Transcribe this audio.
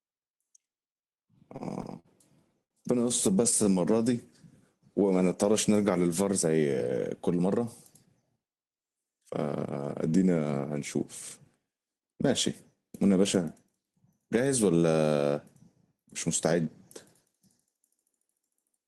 ربنا يستر بس المرة دي وما نضطرش نرجع للفار زي كل مرة فادينا هنشوف ماشي قلنا يا باشا جاهز ولا مش مستعد